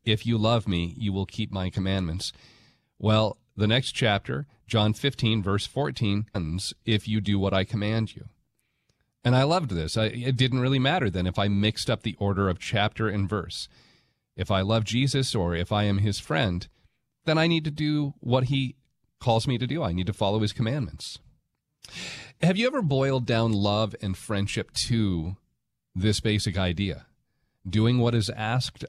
If you love me, you will keep my commandments. Well, the next chapter, John 15, verse 14, friends if you do what I command you. And I loved this. I, it didn't really matter then if I mixed up the order of chapter and verse. If I love Jesus or if I am his friend, then I need to do what he calls me to do. I need to follow his commandments. Have you ever boiled down love and friendship to this basic idea? Doing what is asked